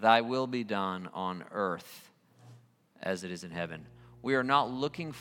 Thy will be done on earth as it is in heaven. We are not looking